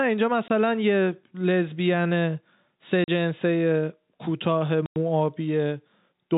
اینجا مثلا یه لزبین سه جنسه کوتاه موابیه دو